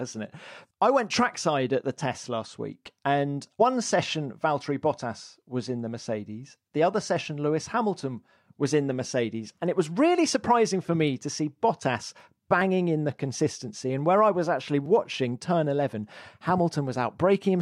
isn't it? I went trackside at the test last week, and one session Valtteri Bottas was in the Mercedes, the other session Lewis Hamilton was in the Mercedes, and it was really surprising for me to see Bottas banging in the consistency. And where I was actually watching turn 11, Hamilton was out braking